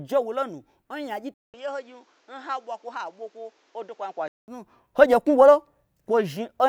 jewulo nu. n nyagyi to ɓei yehogyim nha ɓwakwo haɓo kwo odo kwazhni kwa zhni tnutnu ho gye knwuɓolo kwo zhni